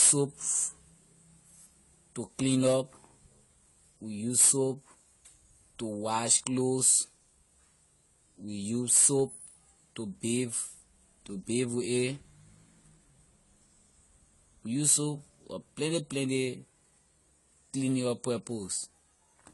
soap to clean up we use soap to wash clothes we use soap to bathe to bathe with it we use soap for plenty plenty cleaning up purpose.